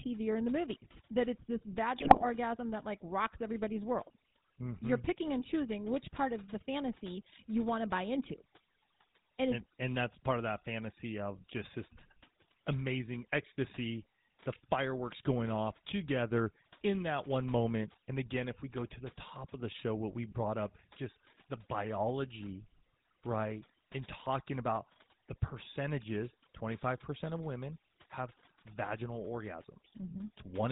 TV or in the movies, that it's this vaginal orgasm that like rocks everybody's world. Mm-hmm. You're picking and choosing which part of the fantasy you want to buy into. And, and, and that's part of that fantasy of just this amazing ecstasy the fireworks going off together in that one moment. And again, if we go to the top of the show, what we brought up, just the biology, right? And talking about the percentages 25% of women have vaginal orgasms, mm-hmm. it's one